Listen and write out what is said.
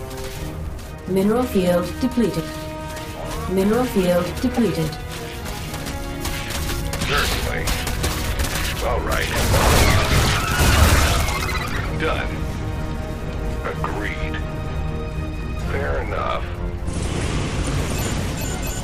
Mineral field depleted. Mineral field depleted. Certainly. All right. Done. Agreed. Fair enough.